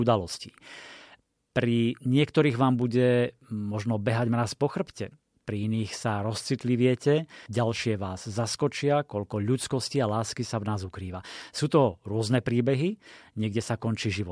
udalostí. Pri niektorých vám bude možno behať mraz po chrbte, pri iných sa rozcitliviete, ďalšie vás zaskočia, koľko ľudskosti a lásky sa v nás ukrýva. Sú to rôzne príbehy, niekde sa končí život